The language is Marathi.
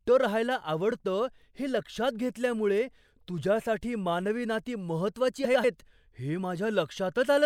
एकटं राहायला आवडतं हे लक्षात घेतल्यामुळे, तुझ्यासाठी मानवी नाती महत्त्वाची आहेत हे माझ्या लक्षातच आलं